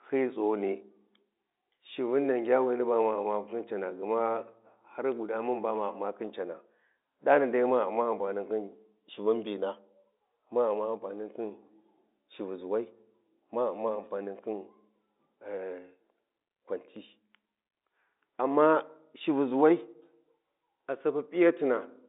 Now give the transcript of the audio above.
Hyi tsighuni shivin dagya wini bama umma amfani khin cana gma har guda mun ba ma Umma khin cana ɗani dai ma umma ampanin khin shibin ɓina ma umma ampanin khin kwanti. Amma shivi ʒuwai a sapi P’iyatina